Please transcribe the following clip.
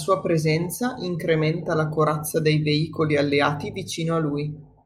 sua presenza incrementa la corazza dei veicoli alleati vicini a lui.